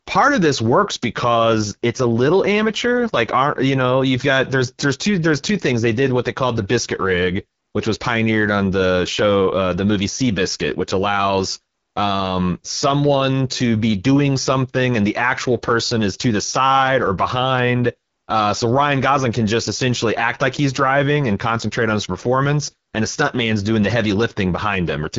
part of this works because it's a little amateur like aren't you know you've got there's there's two there's two things they did what they called the biscuit rig which was pioneered on the show uh, the movie Seabiscuit which allows um, someone to be doing something and the actual person is to the side or behind. Uh, so Ryan Gosling can just essentially act like he's driving and concentrate on his performance, and a stuntman's doing the heavy lifting behind him or to